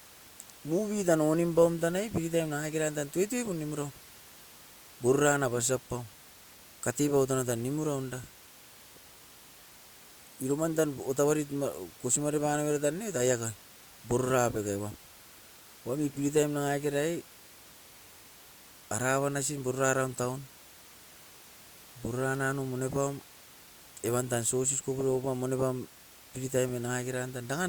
muvi tan onim paum tanai fri taim nangakeran tan tuitui kunimerau, buraran abasap pau, katibau tana tan nimu raunda iroman dan botawarit na kosimare banoiri tan ne taiaga. Borora beteua, koami fri taim nangakerai arawa nasim purara raun taun, purara nanum monepaum evan ta sosis kobirio paum mone pam fri taim e nangakera andan dangan